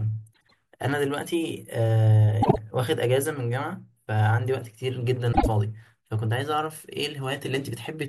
أنا دلوقتي آه واخد أجازة من الجامعة فعندي وقت كتير جدا فاضي فكنت عايز أعرف ايه الهوايات اللي انت بتحبي